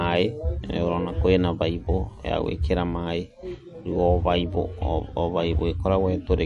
maaĩ. Nĩũrona kwĩna baibũ ya gwĩkĩra maaĩ. O baibũ o baibũ ĩkoragwo